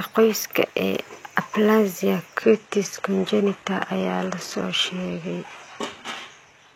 qoyska ee aplasia cutis congenita ayaa la soo sheegay.